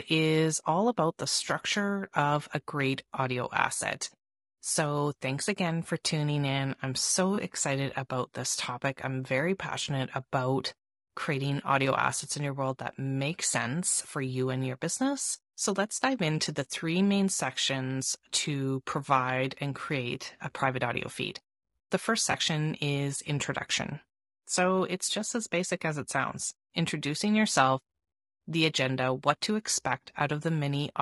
is all about the structure of a great audio asset. So, thanks again for tuning in. I'm so excited about this topic. I'm very passionate about creating audio assets in your world that make sense for you and your business. So, let's dive into the three main sections to provide and create a private audio feed. The first section is introduction. So it's just as basic as it sounds introducing yourself, the agenda, what to expect out of the mini